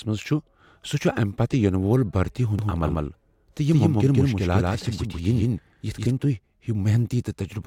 منٛز چھ، سُہ چھ امہ پتہٕ ینہٕ وول بھرتی ہنٛد عمل، تہٕ یم ممکنہٕ مشکلات اسہ بُتھ ین یتھ کٔنۍ توہہ ہیُو محنتی تہٕ تجربہٕ